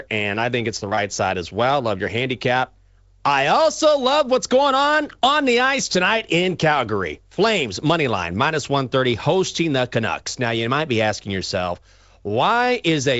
and I think it's the right side as well. Love your handicap. I also love what's going on on the ice tonight in Calgary. Flames, money line, minus 130, hosting the Canucks. Now, you might be asking yourself, why is a